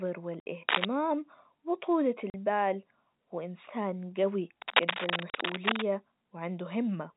والإهتمام, وطولة البال, وإنسان قوي قد المسؤولية, وعنده همة.